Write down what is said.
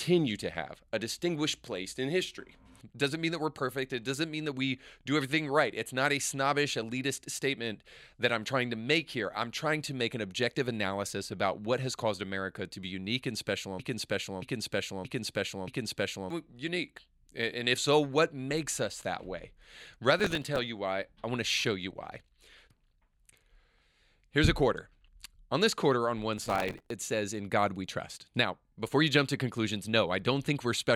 continue to have a distinguished place in history. doesn't mean that we're perfect. It doesn't mean that we do everything right. It's not a snobbish, elitist statement that I'm trying to make here. I'm trying to make an objective analysis about what has caused America to be unique and special on we unique? And if so, what makes us that way? Rather than tell you why, I want to show you why. Here's a quarter. On this quarter, on one side, it says, In God we trust. Now, before you jump to conclusions, no, I don't think we're special